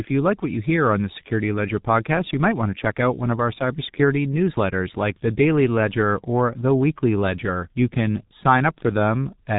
If you like what you hear on the Security Ledger podcast, you might want to check out one of our cybersecurity newsletters like the Daily Ledger or the Weekly Ledger. You can sign up for them